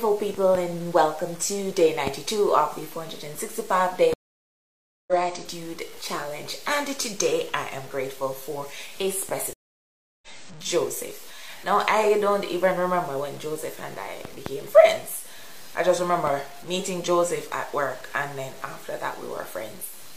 people and welcome to day 92 of the 465 days gratitude challenge and today I am grateful for a specific Joseph. Now I don't even remember when Joseph and I became friends. I just remember meeting Joseph at work and then after that we were friends.